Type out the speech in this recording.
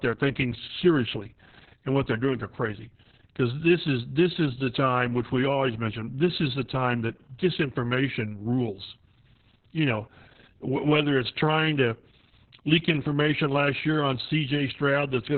they're thinking seriously and what they're doing, they're crazy. Because this is this is the time, which we always mention. This is the time that disinformation rules. You know, w- whether it's trying to leak information last year on C.J. Stroud that's going